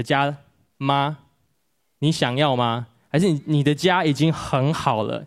家吗？你想要吗？还是你你的家已经很好了？